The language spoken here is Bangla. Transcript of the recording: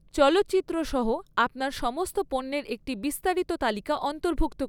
চলচ্চিত্র সহ আপনার সমস্ত পণ্যের একটি বিস্তারিত তালিকা অন্তর্ভুক্ত